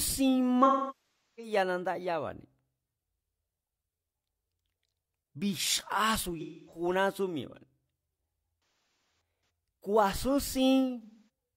ki̱súsin keyana ndáyába̱ne̱, bixásu yajuna tsú mi̱e̱ba̱ne̱, ku̱a̱súsín